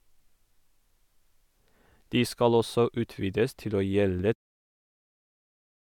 De skal også utvides til å gjelde terrordømte.